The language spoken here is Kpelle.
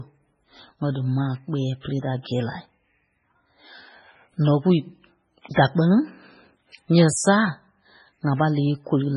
ŋ́gɛ dí maa kpɛɛ berei da gɛ̂i lai. Nɔ̂kui da kpɛ́ni nyɛɛ sâa, ŋa pâi liî Koli